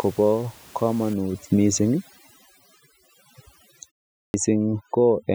kobo komonut mising, mising ko